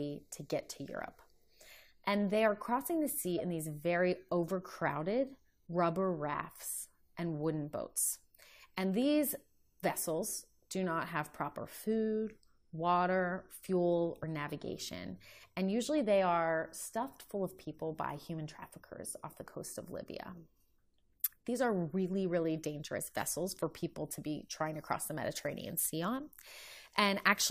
Sea to get to Europe. And they are crossing the sea in these very overcrowded rubber rafts and wooden boats. And these vessels do not have proper food, water, fuel, or navigation. And usually they are stuffed full of people by human traffickers off the coast of Libya. These are really, really dangerous vessels for people to be trying to cross the Mediterranean Sea on. And actually,